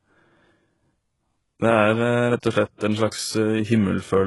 Det er rett og slett en slags himmelfølelse.